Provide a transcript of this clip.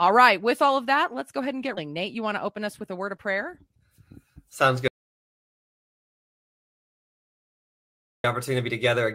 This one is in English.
All right. With all of that, let's go ahead and get rolling. Nate, you want to open us with a word of prayer? Sounds good. opportunity to be together